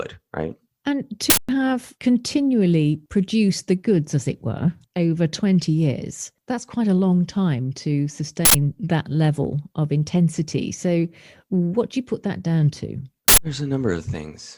right? And to have continually produced the goods, as it were, over 20 years, that's quite a long time to sustain that level of intensity. So, what do you put that down to? There's a number of things.